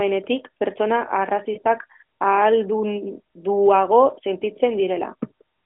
dagoenetik, pertsona arrazistak ahaldunduago sentitzen direla.